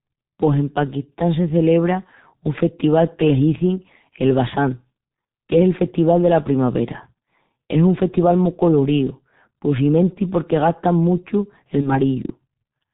Pos en Pakistán se celebra un festival que l'izin el Basánt, que es el Festival dela primavera. Es un festival mu coloríu, possimenti porque gastan muchu el marillu.